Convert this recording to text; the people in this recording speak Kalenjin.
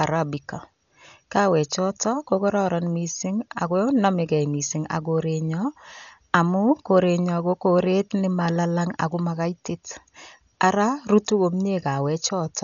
Arabica, kawechoton ko kororon mising ak ko nomekei mising ak korenyon amun korenyon ko koret nelalang ak ko makaitit, araa rutu komnye kawechoton,